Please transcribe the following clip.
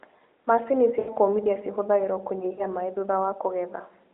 Macini cia kũmithia cihũthagĩrwo kũnyihia maĩ thutha wa kũgetha.